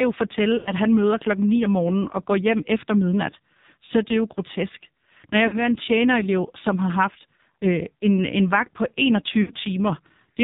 fortælle, at han møder klokken 9 om morgenen og går hjem efter midnat, så det er det jo grotesk. Når jeg hører en tjenerelev, som har haft øh, en, en vagt på 21 timer, det er